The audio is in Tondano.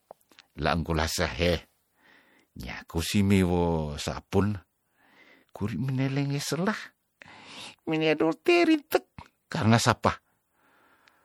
ilangkulasa heh nyaku simiwoh sapul kuri minelenge sellah mine durte riutek karna sapa